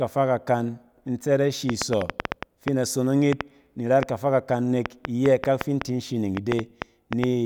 kafa kakan, in tsɛt ashi iso fi in da sonong yit ni in day it kafa kakan nek iyɛ ikak fi in tin shining ide, ni